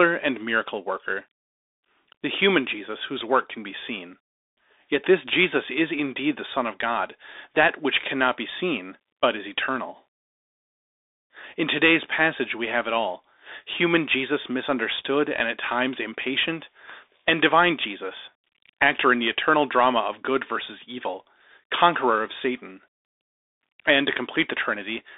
and miracle worker. The human Jesus whose work can be seen. Yet this Jesus is indeed the Son of God, that which cannot be seen, but is eternal. In today's passage, we have it all human Jesus misunderstood and at times impatient, and divine Jesus, actor in the eternal drama of good versus evil, conqueror of Satan. And to complete the Trinity,